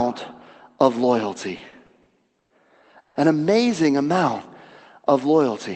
of loyalty. An amazing amount of loyalty.